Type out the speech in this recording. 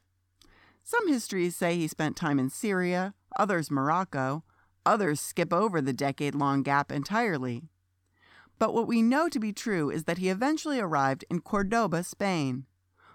Some histories say he spent time in Syria, others Morocco, Others skip over the decade long gap entirely. But what we know to be true is that he eventually arrived in Cordoba, Spain.